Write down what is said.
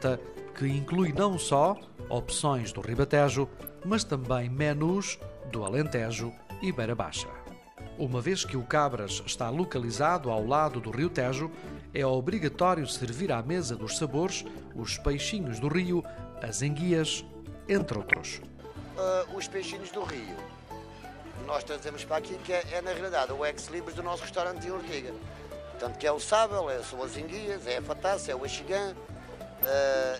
que inclui não só opções do Ribatejo, mas também menus do Alentejo e Beira Baixa. Uma vez que o Cabras está localizado ao lado do Rio Tejo, é obrigatório servir à mesa dos sabores os peixinhos do rio, as enguias, entre outros. Uh, os peixinhos do rio, nós trazemos para aqui, que é, é na realidade o ex-libris do nosso restaurante de Ortiga. Tanto que é o sábado, é, são as enguias, é a fataça, é o axigã, uh, ah,